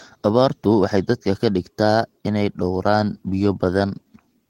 Abaartu waxay dadka ka dhigtaa inay dhawraan biyo badan.